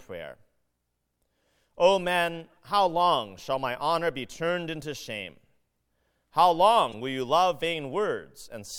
prayer. O men, how long shall my honor be turned into shame? How long will you love vain words and